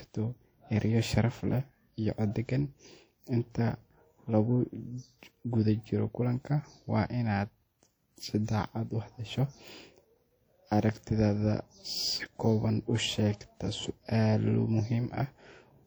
adeegsato erayo sharaf leh iyo cod deggan. Inta lagu guda jiro kulanka, waa in aad si cad u hadashaa, aragtidaada si kooban u sheegtaa, su’aalo muhiim ah